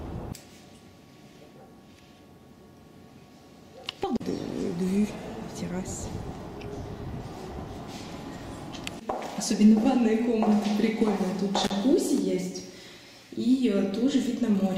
террасе. Особенно ванная комната прикольная. Тут джакузи есть и э, тоже вид на море.